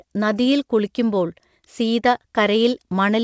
നദിയിൽ കുളിക്കുമ്പോൾ സീത കരയിൽ മണലിൽ